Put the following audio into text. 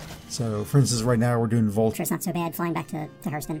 So, for instance, right now we're doing Vulture. It's not so bad flying back to, to Hurston,